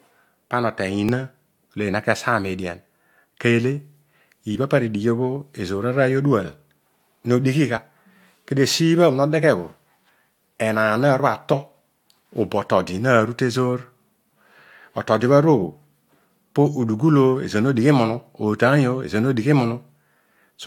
oteiy ina lo eena kesaa edian. Esiibha bho kuabho enaan na ru ato. otodi naru. so